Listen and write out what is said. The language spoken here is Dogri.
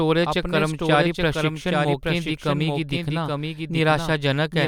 अपने स्टोरै च कर्मचारी प्रशिक्षण मौकें दी कमी गी दिक्खना